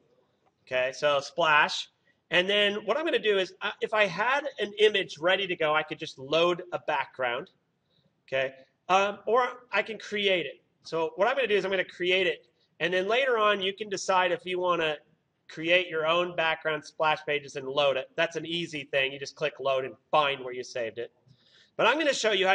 Okay, so splash. And then what I'm going to do is, uh, if I had an image ready to go, I could just load a background, okay? Um, or I can create it. So what I'm going to do is I'm going to create it. And then later on, you can decide if you want to create your own background splash pages and load it. That's an easy thing. You just click load and find where you saved it. But I'm going to show you how